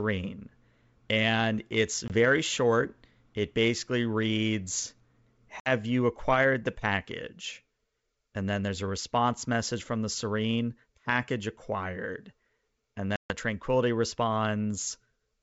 Serene. And it's very short. It basically reads Have you acquired the package? And then there's a response message from the Serene package acquired. And then the Tranquility responds